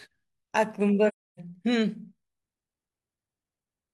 Aklım böyle. Hı.